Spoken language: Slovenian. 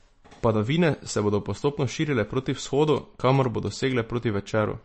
Padavine se bodo postopno širile proti vzhodu, kamor bodo segle proti večeru.